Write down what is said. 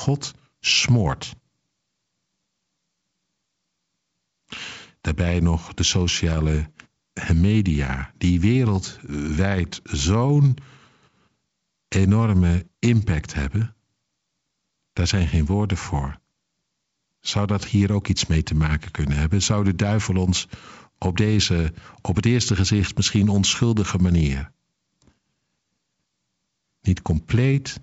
God smoort. Daarbij nog de sociale media, die wereldwijd zo'n enorme impact hebben. Daar zijn geen woorden voor. Zou dat hier ook iets mee te maken kunnen hebben? Zou de duivel ons op deze, op het eerste gezicht misschien onschuldige manier, niet compleet